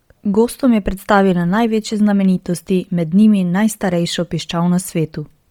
Gostom je predstavila največje znamenitosti, med njimi najstarejšo piščal na svetu.